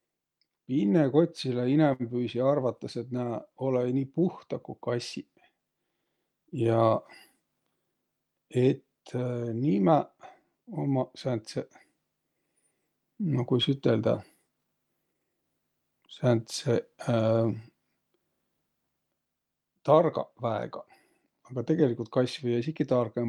Pinne kotsilõ inämbüisi arvatas, et nä olõ-õi nii puhtaq, ku kassiq ja et nimäq ummaq sääntseq, no kuis üteldäq, sääntseq targaq väegaq. Aga tegeligult kass või esiki targõmb